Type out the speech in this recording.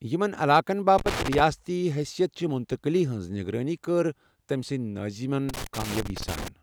یِمَن علاقَن باپتھ ریٲستی حیثیتٕ چہِ مٗنتقلی ہٕنٛز نگرٲنی کٔر تٔمہِ سٕندِ نٲضِمن کامیٲبی سان ۔